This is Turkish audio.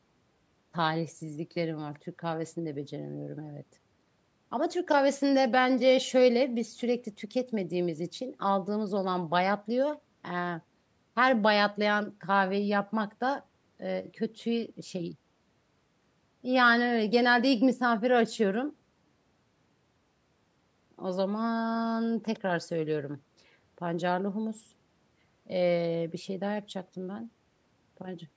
talihsizliklerim var. Türk kahvesini de beceremiyorum, evet. Ama Türk kahvesinde bence şöyle, biz sürekli tüketmediğimiz için aldığımız olan bayatlıyor. Ee, her bayatlayan kahveyi yapmak da e, kötü şey. Yani öyle, genelde ilk misafiri açıyorum. O zaman tekrar söylüyorum. Pancarlı humus. Ee, bir şey daha yapacaktım ben. Bence